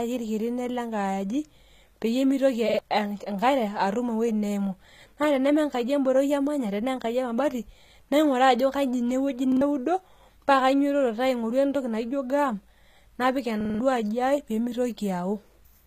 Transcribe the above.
irkirinen lenkaaji, peyie mitoki enkare atum ewueji neimu. Na tenema enkaji eboroi amanya, tenaa enkaji emabati, naing'uraa ajo kai inewueji neudo, pakainyototo ta aing'oru entoki naijo gam, napik enaduo aji ai pemitoki ao.